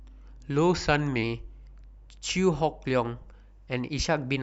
Low Sanmay Chew Hock Leong and Ishak Bin